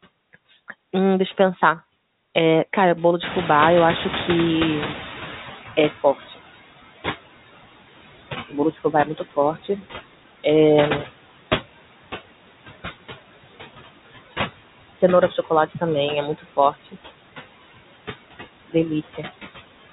Hum, deixa eu pensar. É, cara, bolo de fubá, eu acho que é forte. O bolo de fubá é muito forte. É, cenoura com chocolate também é muito forte. Delícia.